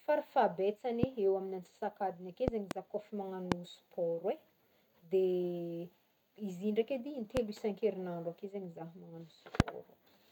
Farafahabetsany, eo amin'ny antsasakadiny ake za kô fô efa magnagno sport e, de izy i ndraiky edy intelo isan-kerinandro ake zegny zho magnagno sport.